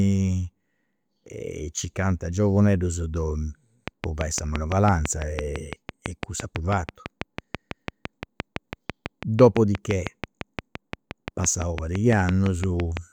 e circant giovuneddus po fai sa manovalanza e cussu apu fatu. Dopo di che passaus una pariga 'e annus